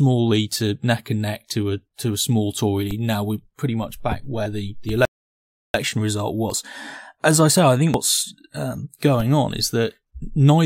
small lead to neck and neck to a, to a small Tory lead. Now we're pretty much back where the, the election result was as I say, I think what's um, going on is that neither